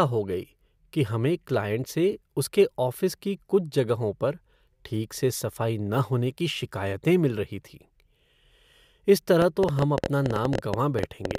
हो गई कि हमें क्लाइंट से उसके ऑफ़िस की कुछ जगहों पर ठीक से सफाई न होने की शिकायतें मिल रही थीं। इस तरह तो हम अपना नाम गवाँ बैठेंगे।